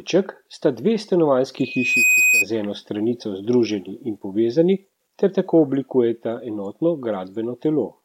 Dvojček sta dve stanovanjski hiši, ki sta z eno stranico združeni in povezani ter tako oblikujeta enotno gradbeno telo.